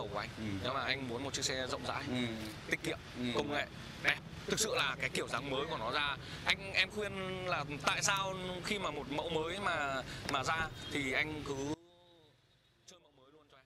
của anh ừ. nếu mà anh muốn một chiếc xe rộng rãi ừ. tiết kiệm ừ. công nghệ đẹp thực sự là cái kiểu dáng mới của nó ra anh em khuyên là tại sao khi mà một mẫu mới mà mà ra thì anh cứ chơi mẫu mới luôn cho em